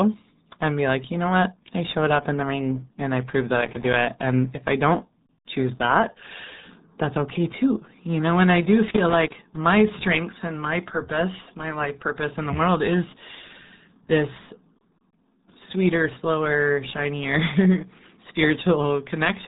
and be like, you know what? I showed up in the ring and I proved that I could do it. And if I don't choose that, that's okay too, you know? And I do feel like my strengths and my purpose, my life purpose in the world is this sweeter, slower, shinier spiritual connection